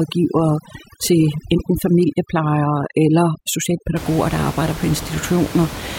øh, til enten familieplejere eller socialpædagoger, der arbejder på institutioner,